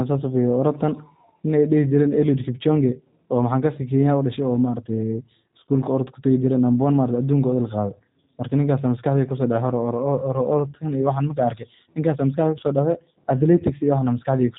sas u feeriyoh ninki ladehi jeeray Eluid kipchonge oo maxakasi keenya u daashay oo schoolka oroot kutagi jiray number one aduunka oo Dan Qathey marka ninkaso Aya MasQaxdey kusodactay, waxan rabah iyo orootgan markan argay, Ninkas Aya MasQaxdey kusodactay athletic iyo waxan Aya MasQaxdey